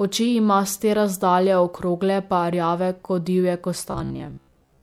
Oči ima s te razdalje okrogle pa rjave ko divje kostanje.